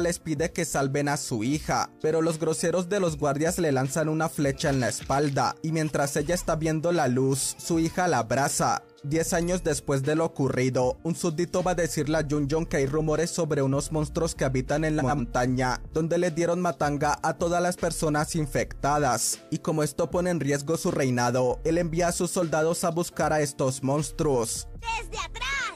les pide que salven a su hija, pero los groseros de los guardias le lanzan una flecha en la espalda y mientras ella está viendo la luz, su hija la abraza. Diez años después de lo ocurrido, un súbdito va a decirle a Jun Jong que hay rumores sobre unos monstruos que habitan en la montaña, donde le dieron matanga a todas las personas infectadas y como esto pone en riesgo su reinado, él envía a sus soldados a buscar a estos monstruos. ¡Desde atrás!